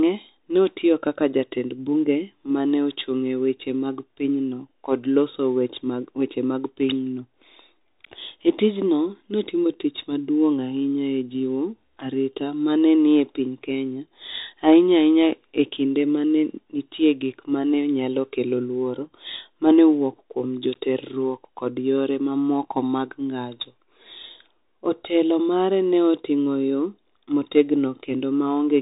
notiyo kaka jatend bunge mane ochung e weche mag piny no kod loso weche mag piny no.E tijno notimo tich maduong mar jiiwo arita e piny Kenya ahinya ahinya e jiwo arita mane nie piny kenya ahinya ahinya ekinde mane nitie gik mane nyalo kelo luoro mane owuok kuom jo terruok kod yore mamoko mag ngajo. Otelo mare ne otingo yo ma otegno kendo maonge